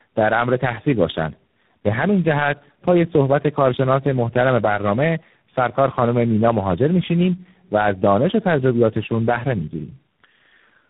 در امر تحصیل باشن به همین جهت پای صحبت کارشناس محترم برنامه سرکار خانم مینا مهاجر میشینیم و از دانش و تجربیاتشون بهره میگیریم